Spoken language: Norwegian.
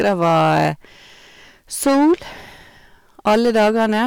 Det var sol alle dagene.